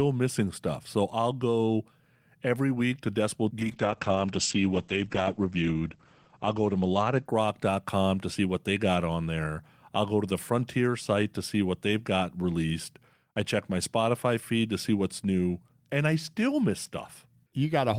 missing stuff. So I'll go every week to decibelgeek.com to see what they've got reviewed. I'll go to melodicrock.com to see what they got on there. I'll go to the Frontier site to see what they've got released. I check my Spotify feed to see what's new, and I still miss stuff. You got a